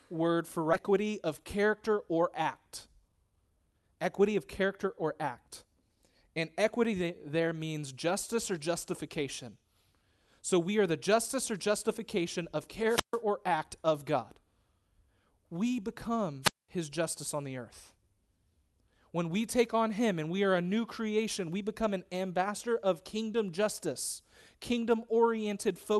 word for equity of character or act. Equity of character or act. And equity there means justice or justification. So we are the justice or justification of character or act of God. We become his justice on the earth. When we take on him and we are a new creation, we become an ambassador of kingdom justice, kingdom oriented,